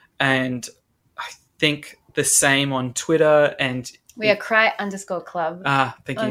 and I think the same on Twitter. And we are Cry underscore Club. Ah, thank on you.